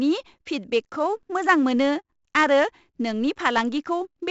फिडबेकखौ मोजां मोनो आरो नोंनि फालांगिखौ